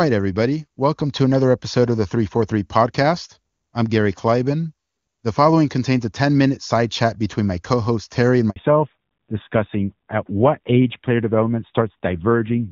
right, everybody. Welcome to another episode of the 343 podcast. I'm Gary Kleiban. The following contains a 10 minute side chat between my co host Terry and myself discussing at what age player development starts diverging